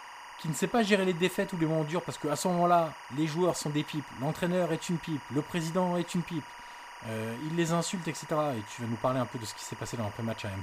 qui ne sait pas gérer les défaites ou les moments durs, parce que à ce moment-là, les joueurs sont des pipes, l'entraîneur est une pipe, le président est une pipe, euh, il les insulte, etc. Et tu vas nous parler un peu de ce qui s'est passé dans l'après-match à